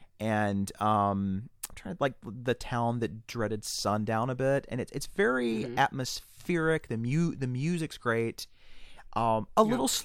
and um, I'm trying to like the town that dreaded sundown a bit, and it's it's very mm-hmm. atmospheric. The mu the music's great, um, a little